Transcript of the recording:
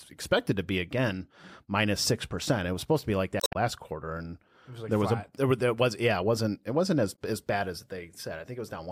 expected to be again minus 6%. It was supposed to be like that last quarter and was like there was a there, were, there was yeah it wasn't it wasn't as as bad as they said. I think it was down one